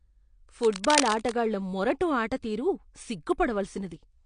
Football ఆటగాళ్ళ మొరటు ఆటతీరు సిగ్గుపడవలసినది.